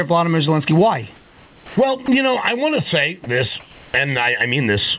Vladimir Zelensky. Why? Well, you know, I want to say this, and I, I mean this